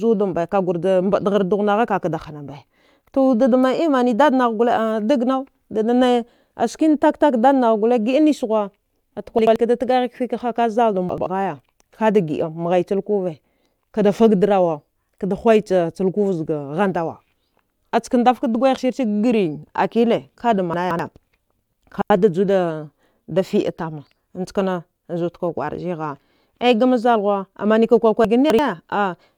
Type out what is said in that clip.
da mba, ka kwari nbadari dughuna, ka gwar ju da hinha mba, to da iye dada naha gwalka da naya nata ski kena, tak tak dada naha kgida niseth khu, atukla ka da tikhaya ka kfe ka ha, ka zalada mbdahaya ka da gida ma haya ci lukwuve ka da fga drawa ka ci hwaya cici lukwuve zga ghndawa. Aska ndava ka dagwaya siyeci gram akile ka da manaya ka tu da fiɗa tama nickena zu wude kwara zigha, aya gma zalhhu mani ka kwa kwara ga ni, a